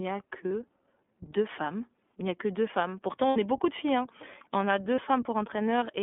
a que deux femmes. Il n'y a que deux femmes. Pourtant, est beaucoup de filles. Hein. On a deux femmes pour entraîneur et